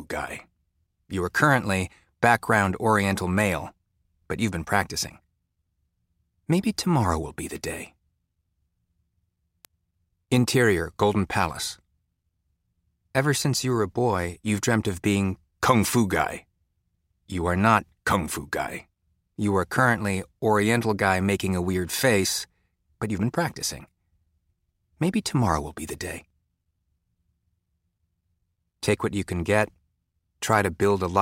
Guy. You are currently background Oriental male, but you've been practicing. Maybe tomorrow will be the day. Interior Golden Palace. Ever since you were a boy, you've dreamt of being Kung Fu Guy. You are not Kung Fu Guy. You are currently Oriental guy making a weird face, but you've been practicing. Maybe tomorrow will be the day. Take what you can get, try to build a